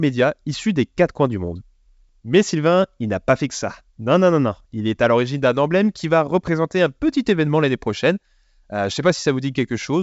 médias issus des quatre coins du monde. Mais Sylvain, il n'a pas fait que ça. Non, non, non, non. Il est à l'origine d'un emblème qui va représenter un petit événement l'année prochaine. Euh, je sais pas si ça vous dit quelque chose,